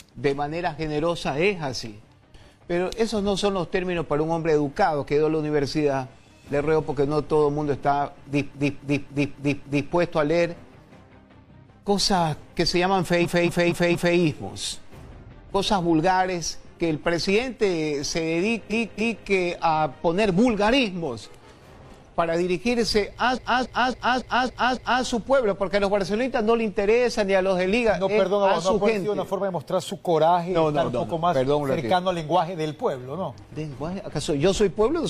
de manera generosa es así. Pero esos no son los términos para un hombre educado que dio la universidad. de reo porque no todo el mundo está dispuesto a leer cosas que se llaman feísmos cosas vulgares, que el presidente se dedique a poner vulgarismos para dirigirse a su pueblo, porque a los barcelonistas no le interesa ni a los de Liga. No, perdón, a su gente. una forma de mostrar su coraje, un poco más cercano al lenguaje del pueblo, ¿no? ¿Lenguaje? ¿Acaso yo soy pueblo o